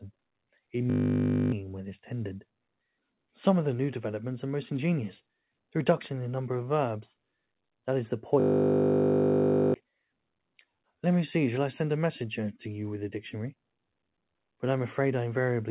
immediately seeing where this tended. Some of the new developments are most ingenious. The reduction in the number of verbs. That is the point think. Let me see, shall I send a messenger to you with a dictionary? But I'm afraid I invariably